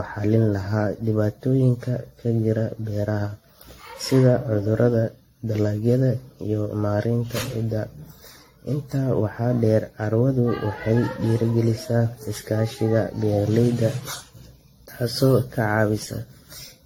xallin lahaa dhibaatooyinka ka jira beeraha sida cudurada dalagyada iyo maareynta ciidda. Intaa waxaa dheer, carwadu waxay dhiirrigelisaa iskaashiga beeraleyda, taasoo ka caawisa